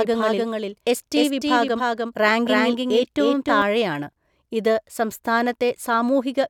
വിഭാഗങ്ങളിൽ, എസ്ടി വിഭാഗം റാങ്കിംഗിൽ ഏറ്റവും താഴെയാണ്, ഇത് സംസ്ഥാനത്തെ സാമൂഹിക